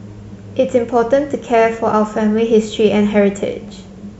it's important to care for our family history and heritage